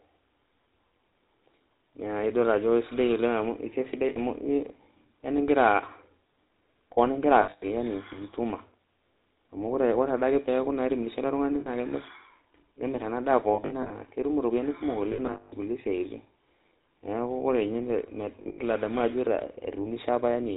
naa idol ajo esiai sidai oleng amu koon ingira aasaki yani kujituma, amu oree naa adake peeku etimirishe ele tungani pee emir ena daa pokin naa ketum kulie ropiyiani kumok naasie kulie siaitin ,neeku ore ninye megil adamu ajo atuunishe apa